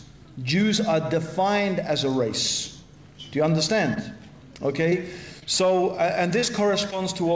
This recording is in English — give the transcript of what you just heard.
Jews are defined as a race. Do you understand? Okay? So, and this corresponds to what,